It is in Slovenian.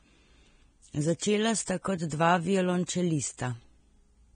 Začela sta kot dva violončelista.